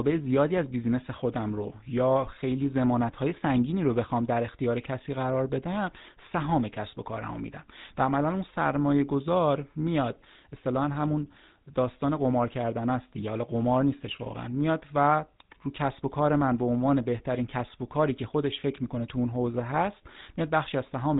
زیادی از بیزینس خودم رو یا خیلی زمانت های سنگینی رو بخوام در اختیار کسی قرار بدم سهام کسب و رو میدم و عملا اون سرمایه گذار میاد اصطلاحا همون داستان قمار کردن است یا حالا قمار نیستش واقعا میاد و رو کسب و کار من به عنوان بهترین کسب و کاری که خودش فکر میکنه تو اون حوزه هست میاد بخشی از سهامش